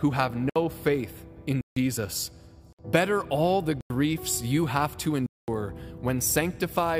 who have no faith in Jesus. Better all the griefs you have to endure when sanctified